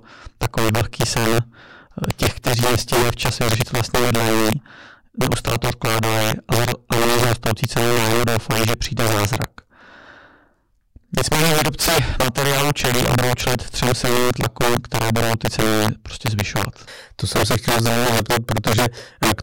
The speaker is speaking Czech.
takový vlhký sen těch, kteří nestihli včas vyřešit vlastní bydlení, neustále to odkládali a, zro, a nyní s rostoucí cenou nájmu doufají, že přijde zázrak. Nicméně výrobci materiálu čelí a budou čelit třem silným tlakům, které budou ty ceny prostě zvyšovat. To jsem se chtěl zrovna zeptat, protože eh, k